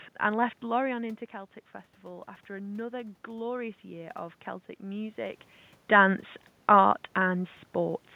and left Lorient Interceltic Festival after another glorious year of Celtic music, dance, art, and sports.